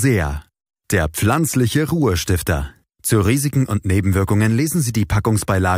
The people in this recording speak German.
Lasea, der pflanzliche Ruhestifter. Zu Risiken und Nebenwirkungen lesen Sie die Packungsbeilage